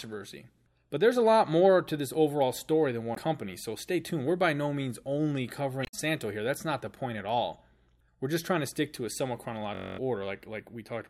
controversy. But there's a lot more to this overall story than one company, so stay tuned. We're by no means only covering Monsanto here. That's not the point at all. We're just trying to stick to a somewhat chronological order, like like we talked